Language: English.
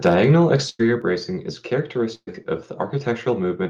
diagonal exterior bracing is characteristic of the architectural movement